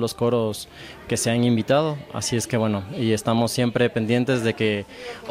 los coros que se han invitado, así es que bueno, y estamos siempre pendientes de que